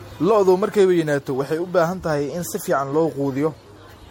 Lo'du markay weynaato waxay u baahan tahay in si fiican loo quudiyo.